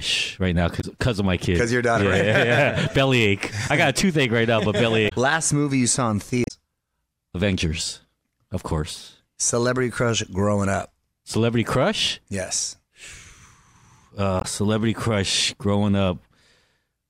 Eilish right now because because of my kid. Because your daughter, yeah, right? yeah, yeah. bellyache. I got a toothache right now, but bellyache Last movie you saw in theaters. Avengers, of course. Celebrity crush growing up. Celebrity crush? Yes. Uh, celebrity crush growing up.